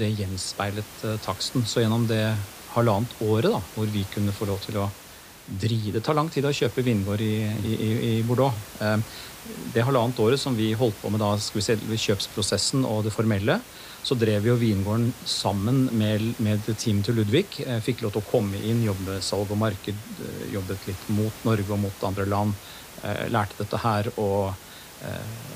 det gjenspeilet taksten. Så gjennom det halvannet året da, hvor vi kunne få lov til å det tar lang tid å kjøpe vingård i, i, i Bordeaux. Eh, det halvannet året som vi holdt på med da, skal vi se, kjøpsprosessen og det formelle, så drev vi jo vingården sammen med, med teamet til Ludvig. Eh, fikk lov til å komme inn, jobbe med salg og marked, eh, jobbet litt mot Norge og mot andre land. Lærte dette her og